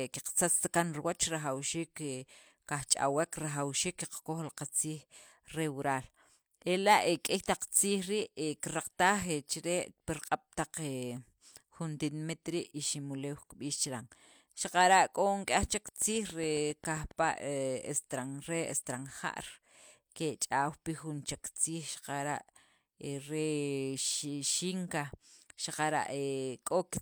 qatzatzt kaan riwach, rajawxxiik ke qajch'awek, rajawxiik qakoj li qatziij re wural, ela' k'ey taq tziij rii' he keraqtaj he chire', pi riq'ab' taq he jun tinimet rii' Iximuleew kib'ix chiran, xaqara' k'o nik'aj chek tziij re kajpa' he estra' re estra'njar kech'aw pi jun chek tziij, xaqara' he re xinka xaqara' he k'o